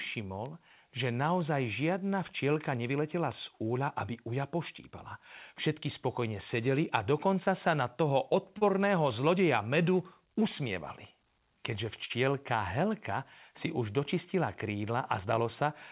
všimol, že naozaj žiadna včielka nevyletela z úľa, aby uja poštípala. Všetky spokojne sedeli a dokonca sa na toho odporného zlodeja medu usmievali. Keďže včielka Helka si už dočistila krídla a zdalo sa,